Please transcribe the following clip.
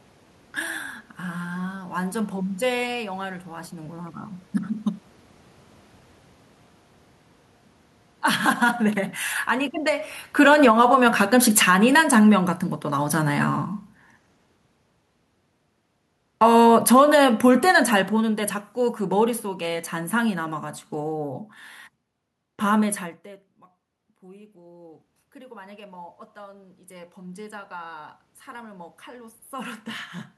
아, 완전 범죄 영화를 좋아하시는구나. 아, 네. 아니, 근데 그런 영화 보면 가끔씩 잔인한 장면 같은 것도 나오잖아요. 어, 저는 볼 때는 잘 보는데 자꾸 그 머릿속에 잔상이 남아가지고 밤에 잘 때 막 보이고, 그리고 만약에 뭐 어떤 이제 범죄자가 사람을 뭐 칼로 썰었다.